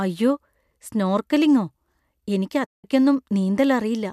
അയ്യോ, സ്‌നോർക്കെലിങ്ങോ? എനിക്ക് അത്രയ്ക്കൊന്നും നീന്തൽ അറിയില്ല.